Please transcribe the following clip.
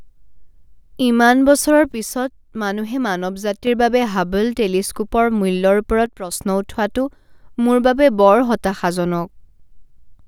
ইমান বছৰৰ পিছত মানুহে মানৱ জাতিৰ বাবে হাবল টেলিস্কোপৰ মূল্যৰ ওপৰত প্ৰশ্ন উঠোৱাটো মোৰ বাবে বৰ হতাশাজনক।